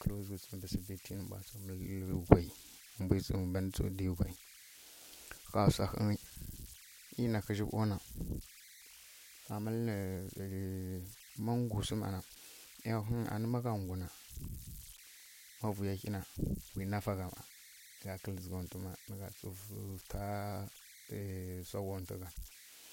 kǝ́lǝ́ zughǝ tsǝw mbǝ asibiti wu mbwi mban tsǝw dǝyi ghwai ƙha swa ghǝnyi má nggu swu mana anǝ ma gha nggu na ma vui hyi wi na fa gha mma nǝ gha kǝ́lǝ́ ndzǝgha ntu mma